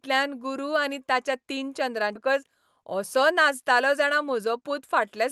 गुरू आनी ताच्या तीन चंद्रांचे काडटकच असो नाचतालो जाणा म्हजो पूत फाटल्या